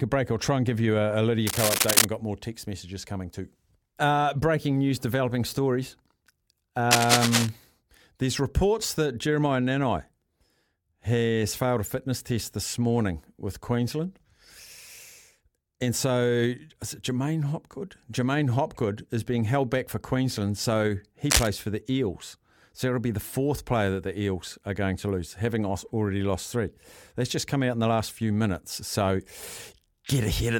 a break. I'll try and give you a, a Lydia Ko update. We've got more text messages coming too. Uh, breaking news, developing stories. Um, there's reports that Jeremiah Nanai has failed a fitness test this morning with Queensland. And so, J'maine Hopgood? J'maine Hopgood is being held back for Queensland, so he plays for the Eels. So it'll be the fourth player that the Eels are going to lose, having already lost three. That's just come out in the last few minutes. So get ahead of